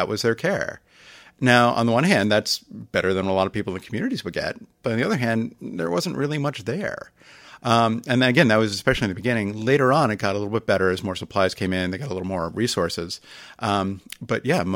was their care. Now, on the one hand, that's better than a lot of people in the communities would get. But on the other hand, there wasn't really much there. Um, and then again, that was especially in the beginning. Later on, it got a little bit better as more supplies came in. They got a little more resources. Um, but yeah,